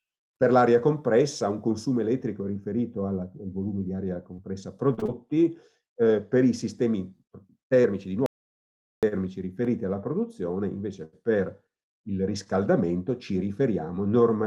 per l'aria compressa, un consumo elettrico riferito alla, ai volumi di aria compressa prodotti, eh, per i sistemi termici, di nuovo termici riferiti alla produzione, invece per il riscaldamento ci riferiamo,